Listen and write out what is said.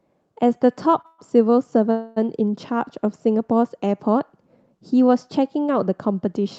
as the top civil servant in charge of Singapore's airport he was checking out the competition